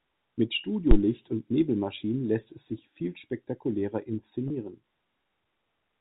Mit Studiolicht und Nebelmaschinen lässt es sich viel spektakulärer inszenieren.